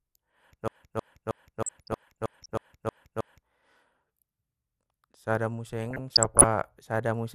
Sada muse sapa- sada